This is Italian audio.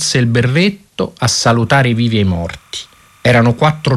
il berretto a salutare i vivi e i morti. Erano quattro